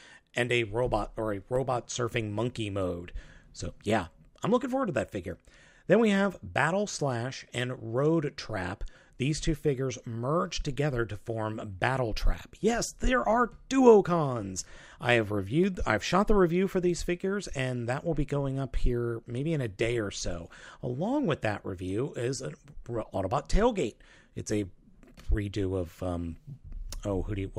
and a robot or a robot surfing monkey mode. So yeah, I'm looking forward to that figure. Then we have Battle Slash and Road Trap, these two figures merge together to form Battle Trap. Yes, there are duocons. I have reviewed, I've shot the review for these figures, and that will be going up here maybe in a day or so. Along with that review is an Autobot Tailgate. It's a redo of, um, oh, who do you,